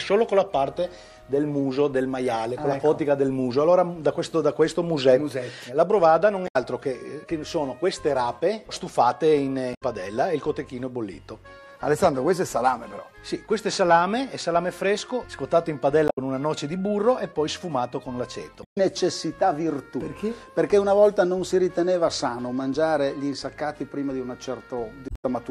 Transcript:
solo con la parte del muso del maiale, con ah, la ecco. potica del muso. Allora da questo, da questo musetto. musetto. La brovada non altro che, che sono queste rape stufate in, in, padella e il cotechino bollito. Alessandro, questo è salame però. Sì, questo è salame, è salame fresco, scottato in padella con una noce di burro e poi sfumato con l'aceto. necessità virtù. Perché? Perché una volta non si riteneva sano mangiare gli insaccati prima di una, certo, di